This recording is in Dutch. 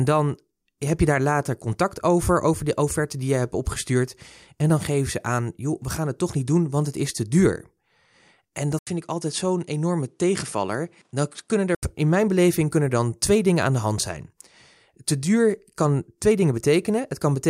dan heb je daar later contact over, over die offerte die je hebt opgestuurd. En dan geven ze aan, joh, we gaan het toch niet doen, want het is te duur. En dat vind ik altijd zo'n enorme tegenvaller. Nou kunnen er, in mijn beleving kunnen dan twee dingen aan de hand zijn. Te duur kan twee dingen betekenen. Het kan